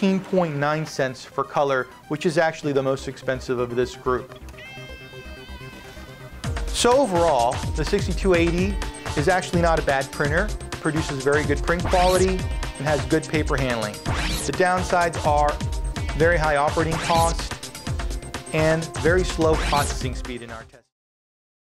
13.9 cents for color, which is actually the most expensive of this group. So overall, the 6280 is actually not a bad printer, produces very good print quality, and has good paper handling. The downsides are very high operating costs and very slow processing speed in our testing.